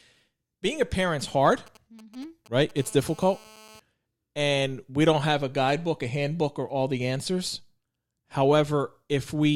being a parent's hard mm-hmm. right it's difficult and we don't have a guidebook a handbook or all the answers however if we